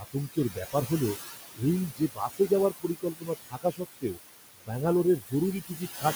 আতঙ্কের ব্যাপার হলো এই যে, বাসে যাওয়ার পরিকল্পনা থাকা সত্ত্বেও ব্যাঙ্গালোরের জরুরি টিকিট